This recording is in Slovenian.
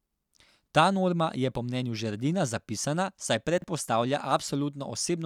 Ta norma je, po mnenju Žerdina, zapisana, saj predpostavlja absolutno osebnostno